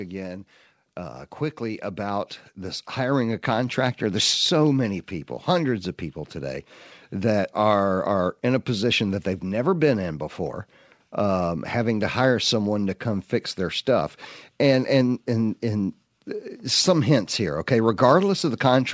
again uh, quickly about this hiring a contractor. There's so many people, hundreds of people today, that are are in a position that they've never been in before, um, having to hire someone to come fix their stuff, and and and and some hints here, okay? Regardless of the contractor